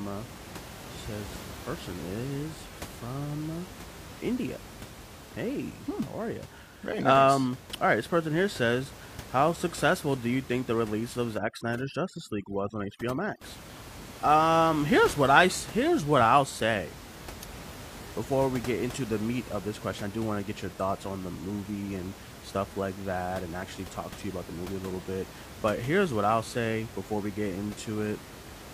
says the person is from India. Hey, hmm. how are you? Very um, nice. Um, all right, this person here says, "How successful do you think the release of Zack Snyder's Justice League was on HBO Max?" Um, here's what I here's what I'll say before we get into the meat of this question, I do want to get your thoughts on the movie and stuff like that and actually talk to you about the movie a little bit. But here's what I'll say before we get into it.